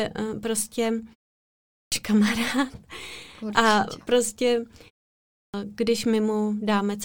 eh, prostě náš kamarád Určitě. a prostě když my mu dáme, co